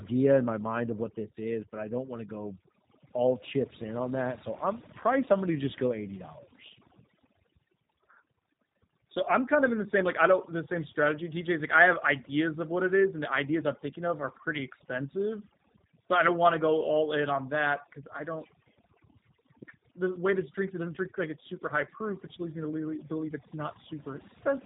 idea in my mind of what this is, but I don't want to go all chips in on that. So I'm price, I'm going to just go $80. So I'm kind of in the same like I don't the same strategy. TJ's like I have ideas of what it is, and the ideas I'm thinking of are pretty expensive, but I don't want to go all in on that because I don't the way this drinks, it doesn't drink like it's super high proof, which leads me to believe it's not super expensive